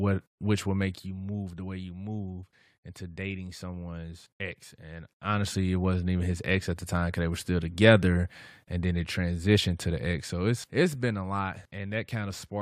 what which will make you move the way you move into dating someone's ex. And honestly, it wasn't even his ex at the time because they were still together. And then it transitioned to the ex. So it's it's been a lot. And that kind of sparked